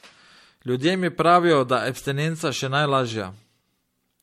Ljudje mi pravijo, da je abstinenca še najlažja.